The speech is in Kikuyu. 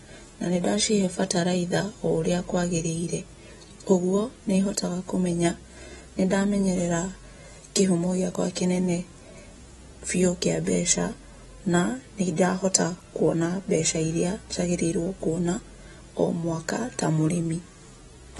na nĩndacihe bataraitha ũrĩa kwagĩrĩire. Ũguo nĩ hotaga kũmenya atĩ nĩndamenyerera kĩhumo gĩakwa kĩnene biũ kĩa mbeca, na nĩndahota kuona mbeca iria njagĩrĩirwo kuona o mwaka ta mũrĩmi.